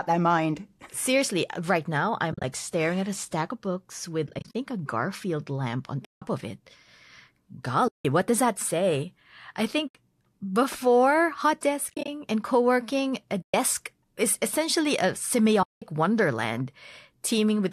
their mind? Seriously, right now I'm like staring at a stack of books with, I think, a Garfield lamp on top of it. Golly, what does that say? I think before hot desking and co working, a desk is essentially a semiotic wonderland, teeming with